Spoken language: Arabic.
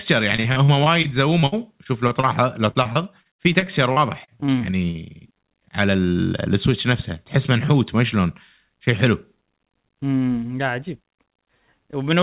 يعني هم وايد زوموا شوف لو تلاحظ لو تلاحظ في تكستشر واضح مم. يعني على السويتش نفسها تحس منحوت ما شلون شيء حلو امم لا عجيب ومن